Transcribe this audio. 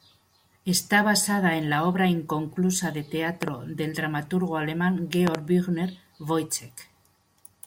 Está basada en la obra inconclusa de teatro del dramaturgo alemán Georg Büchner, "Woyzeck".